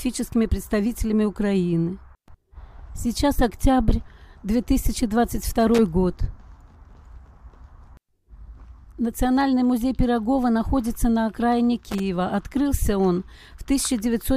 представителями Украины. Сейчас октябрь 2022 год. Национальный музей Пирогова находится на окраине Киева. Открылся он в